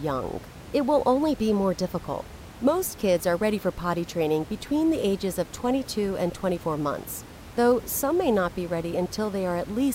young. It will only be more difficult. Most kids are ready for potty training between the ages of 22 and 24 months, though some may not be ready until they are at least